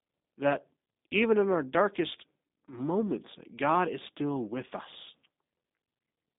that even in our darkest moments, God is still with us.